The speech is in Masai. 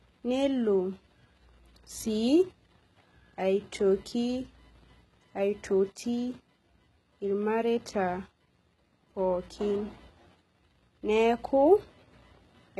nelo sii aitoki aitoti irmareita pooki neaku